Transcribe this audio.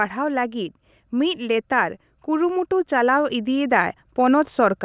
ᱵᱟᱲᱦᱟᱣ ᱞᱟᱹᱜᱤᱫ ᱢᱤᱫ ᱞᱮᱛᱟᱲ ᱠᱩᱨᱩᱢᱩᱴᱩ ᱪᱟᱞᱟᱣ ᱤᱫᱤᱭᱮᱫᱟ ᱯᱚᱱᱚᱛ ᱥᱚᱨᱠᱟᱨ